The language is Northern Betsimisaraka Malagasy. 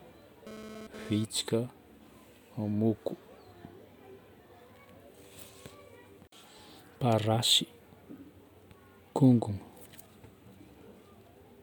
vitsika, hamoko, parasy, kongono.